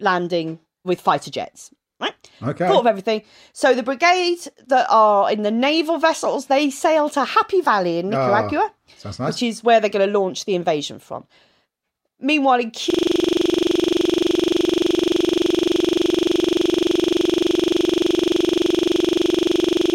landing with fighter jets. Right? Okay. Thought of everything. So the brigade that are in the naval vessels, they sail to Happy Valley in Nicaragua, ah, nice. which is where they're going to launch the invasion from. Meanwhile, in